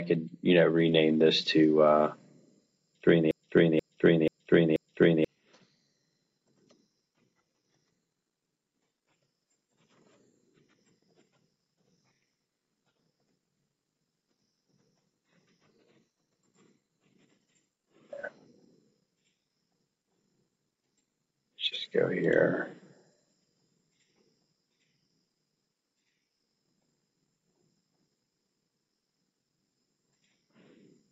could, you know, rename this to uh, three in the just go here.